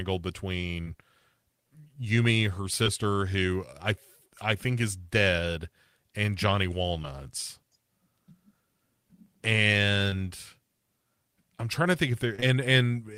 between Yumi her sister who I I think is dead and Johnny Walnuts and I'm trying to think if there and and